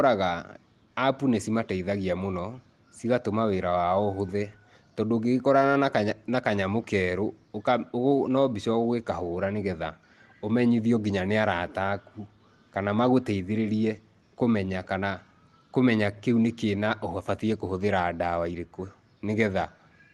ũkoraga app nĩcimateithagia mũno wĩra wao ũhũthe tondũ ũngĩgĩkorana na kanyamũ kerũ no mbica ũgũgĩkahũra nĩgetha ũmenyithio nginya nĩ arata aku kana magũteithĩrĩrie kũmenya kana kũmenya kĩu nĩkĩĩ na ũbatie kũhũthĩra ndawa irĩkũ nĩgetha